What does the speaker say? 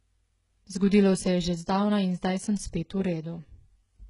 Zgodilo se je že zdavnaj in zdaj sem spet v redu.